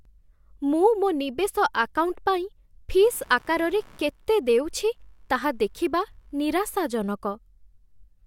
ମୁଁ ମୋ ନିବେଶ ଆକାଉଣ୍ଟ୍ ପାଇଁ ଫିସ୍ ଆକାରରେ କେତେ ଦେଉଛି, ତାହା ଦେଖିବା ନିରାଶାଜନକ।